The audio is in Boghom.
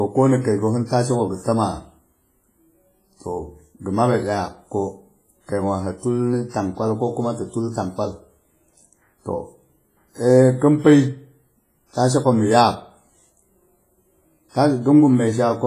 Koni kəi gosin ta she ko gi təmaa? To gi mabəi dyaan ko hi tul ni tangkwat ko kuma ti tul tangkwal. To khin pyi ta she ko mi yaab, ginn gum myes shega ko